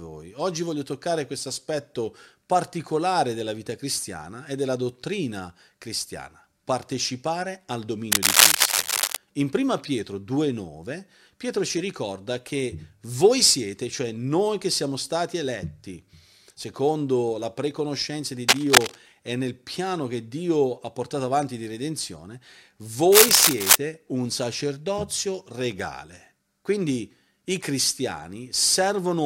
voi? Oggi voglio toccare questo aspetto particolare della vita cristiana e della dottrina cristiana, partecipare al dominio di Cristo. In 1 Pietro 2,9 Pietro ci ricorda che voi siete, cioè noi che siamo stati eletti, secondo la preconoscenza di Dio e nel piano che Dio ha portato avanti di redenzione, voi siete un sacerdozio regale. Quindi i cristiani servono